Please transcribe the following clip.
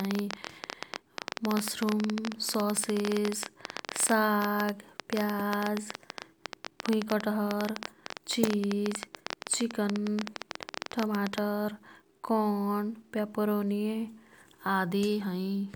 हैं। Mushroom, sausages, साग, प्याज, भुइँकटहर, चिज, चिकन, टमाटर, कर्न, प्यापरनि आदि हैं।